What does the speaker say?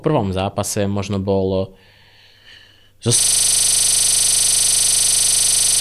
prvom zápase možno bol so svojím